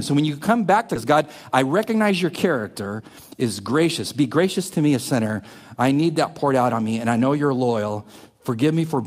So when you come back to is God, I recognize your character is gracious. Be gracious to me, a sinner. I need that poured out on me, and I know you're loyal. Forgive me for